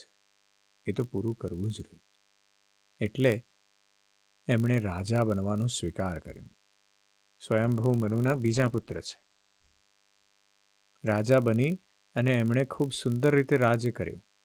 છે એ તો પૂરું કરવું જ રહ્યું એટલે એમણે રાજા બનવાનું સ્વીકાર કર્યું સ્વયંભૂ મનુના બીજા પુત્ર છે રાજા બની અને એમણે ખૂબ સુંદર રીતે રાજ્ય કર્યું